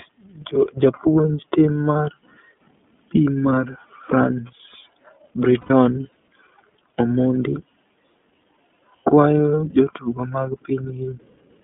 japuonij tim mar pim mar Franice Britonini Omonidi kwayo jotugo mag piniygi